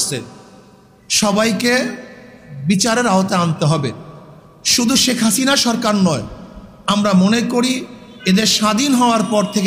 করছে সবাইকে বিচারের আওতায় আনতে হবে শুধু শেখ হাসিনা সরকার নয় আমরা মনে করি এদের স্বাধীন হওয়ার পর থেকে